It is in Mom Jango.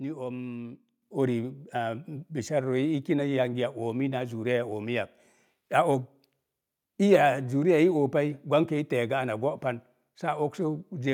ni om m ori aam bishararə rooi i kinə yangiya oomii naa zuriyaiya oomiiyak. A og, iya zuriyai oopai gwankə i te̱e̱gə ana go̱ pan, saa okso zeeb